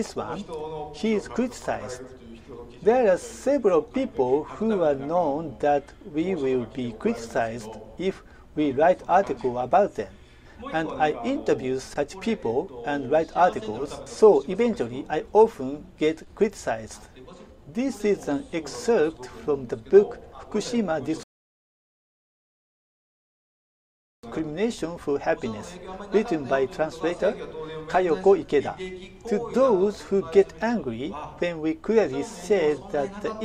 this one, he is criticized. There are several people who are known that we will be criticized if we write article about them and I interview such people and write articles, so eventually I often get criticized. This is an excerpt from the book Fukushima Discrimination for Happiness, written by translator Kayoko Ikeda. To those who get angry when we clearly said that the